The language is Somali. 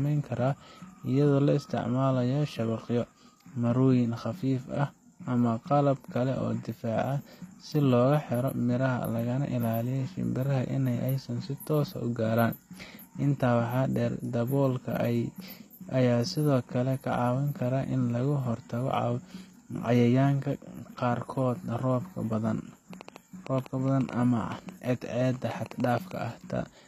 sameeyaa iyadoo la isticmaalayo shabaqyo , marooyin khafiif ah, ama qalab kale oo difaac ah si loogu xiro miraha, lagana ilaaliyo shimbiraha in ay si toos ah u gaaraan. Intaa waxaa dheer, daboolka ayaa sidoo kale ka caawin kara in laga hortago cayayaanka qaarkood, roobka badan, ama cadceedda xad dhaafka ah.